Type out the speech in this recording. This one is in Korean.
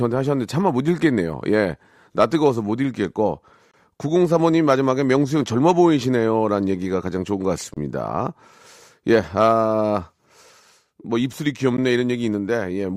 저한테 하셨는데 참아 못 읽겠네요. 예. 나 뜨거워서 못 읽겠고 9035님 마지막에 명수 형 젊어 보이시네요. 라는 얘기가 가장 좋은 것 같습니다. 예, 아, 뭐 입술이 귀엽네 이런 얘기 있는데 예,